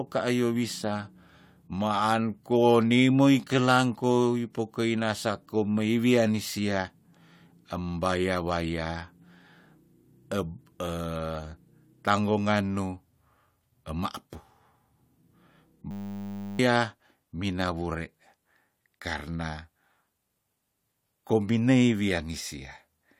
selokayo wisa maan konimo ikelangkou ipokoi nasako mei wiah nisia embaya waya eb tanggongannu emapuh waya minawurek karna kombinei wia nisia